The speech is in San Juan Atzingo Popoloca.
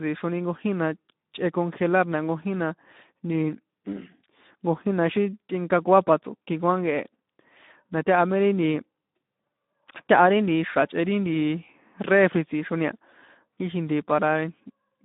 tsixroni nkojin na chꞌe cogelar na nkojin na nti nkojin na ixi tꞌínakuá pa tsokinkua nkehe na taha me ri nti taha ri ixra̱ ichꞌe ri refri tsixroni a kixin nti para